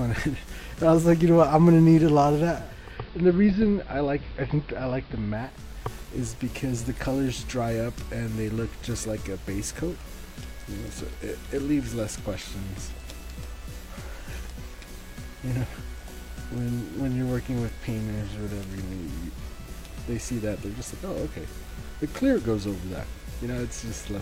went and I was like, you know what, I'm gonna need a lot of that. And the reason I like I think I like the matte is because the colors dry up and they look just like a base coat. You know, so it, it leaves less questions. You know, when when you're working with painters or whatever, you know, you, they see that they're just like, oh, okay the clear goes over that. You know, it's just less